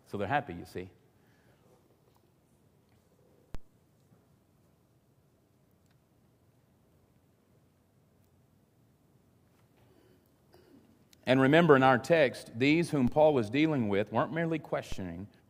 So they're happy, you see. And remember in our text, these whom Paul was dealing with weren't merely questioning,